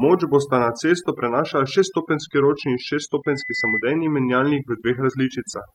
Moč bosta na cesto prenašala šeststopenjski ročni in šeststopenjski samodejni menjalnik v dveh različicah.